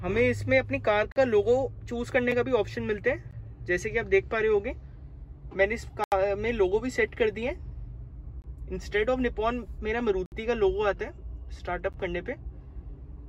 हमें इसमें अपनी कार का लोगो चूज करने का भी ऑप्शन मिलता है जैसे कि आप देख पा रहे होंगे मैंने इस कार में लोगो भी सेट कर दिए इंस्टेड ऑफ निपॉन मेरा मरुति का लोगो आता है स्टार्टअप करने पे